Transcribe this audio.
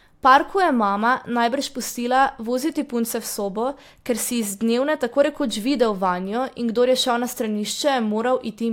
Parku je mama najbrž pustila voziti punce v sobo, ker si iz dnevne tako rekoč videl vanjo, in kdor je šel na stranišče, je moral iti